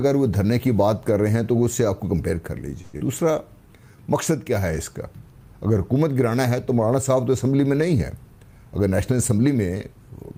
اگر وہ دھرنے کی بات کر رہے ہیں تو اس سے آپ کو کمپیئر کر لیجئے دوسرا مقصد کیا ہے اس کا اگر حکومت گرانا ہے تو مولانا صاحب تو اسمبلی میں نہیں ہے اگر نیشنل اسمبلی میں